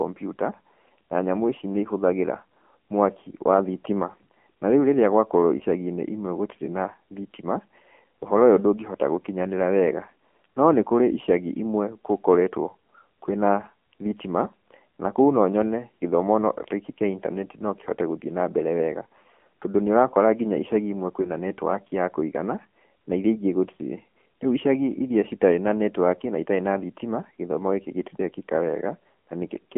kompiuta, na nyamũ ici nĩihũthagĩra mwaki wa thitima, na rĩu rĩrĩa gwakorwo icagi-inĩ imwe gũtirĩ na thitima, ũhoro ũyũ ndũngĩhota gũkinyanĩra wega, no nĩ kũrĩ icagi imwe gũkoretwo kwĩna thitima na kũu no nyone gĩthomo ta gĩkĩ kĩa intaneti no kĩhote gũthiĩ na mbere wega, tondũ nĩũrakora nginya icagi imwe kwĩna netiwaki ya kũigana na iria ingĩ gũtirĩ. Rĩu icagi iria citarĩ na netiwaki na itarĩ na thitima, gĩthomo gĩkĩ gĩtirekĩka wega na nĩ.